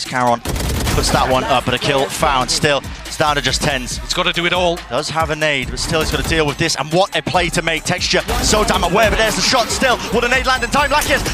Karon, puts that one up, but a kill found still. It's down to just TenZ. It's got to do it all. Does have a nade, but still he's got to deal with this, and what a play to make. Texture so damn aware, but there's the shot still. Will the nade land in time? Black is